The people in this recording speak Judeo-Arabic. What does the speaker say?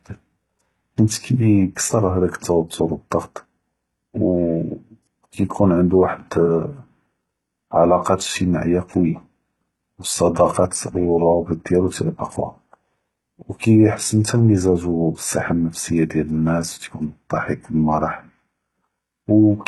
יקדר כיכסר האדאכ אלתותור ו אלד’צ’ט ו או כיכון ענדו וחד עלאקאת אג’תימאעיה קויה, ו אלצדאקאת צבורא ו ראבט דיאלו תיקון אקוה ו כיחסן תא מזאג’ ו אלצהה אלנפסיה דיאל אנאס ו תיקון באלצ’חכ ו אלמרח, ו